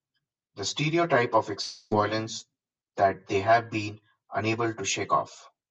The stereotype of extreme violence that they have been unable to shake off?